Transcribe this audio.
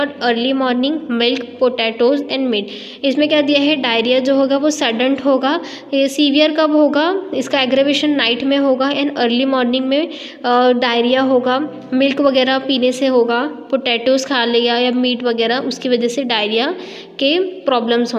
और early morning milk potatoes and meat इसमें क्या दिया है डायरिया जो होगा वो सडन होगा ये सीवियर कब होगा इसका एग्रवेशन नाइट में होगा एंड अर्ली मॉर्निंग में डायरिया होगा मिल्क वगैरह पीने से होगा पोटैटोज खा लिया या मीट वगैरह उसकी वजह से डायरिया के प्रॉब्लम्स